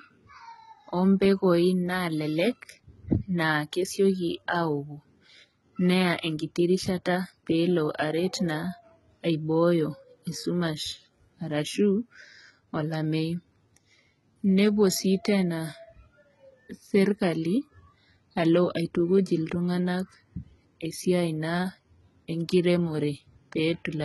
mboleani ombekui nalelek naa kesioki akuoi naa enkiti rishata pee elo aret aiboyo esumash ashu olamei nepuo sii Tena sirkali aloaitukuj iltung'ana esiai enkiremore pee etum